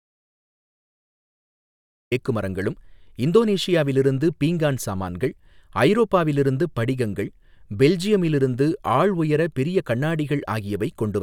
தேக்கு மரங்களும், இந்தோனேசியாவில் இருந்து பீங்கான் சாமான்கள், ஐரோப்பாவில் இருந்து படிகங்கள், பெல்ஜியமில் இருந்து ஆள் உயர பெரிய கண்ணாடிகள் ஆகியவை கொண்டு